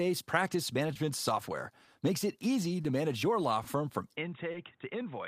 practice management software makes it easy to manage your law firm from intake to invoice.